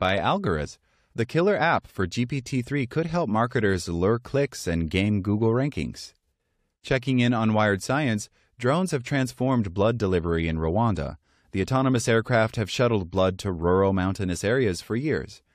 by algorithms. The killer app for GPT 3 could help marketers lure clicks and game Google rankings. Checking in on Wired Science, drones have transformed blood delivery in Rwanda. The autonomous aircraft have shuttled blood to rural mountainous areas for years.